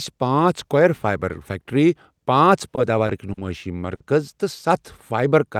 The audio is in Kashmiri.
پانٛژھ کویر فایبر فیکٹری، پانژھ پٲداوارٕکۍ نُمٲیشی مركز تہٕ ستھ فایبر